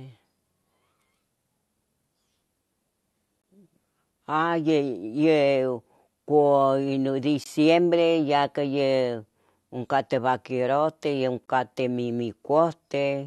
ah ye, ye cua inun diciembre. yaca yeh uncate vaquerohteh, uncate mimicunteh.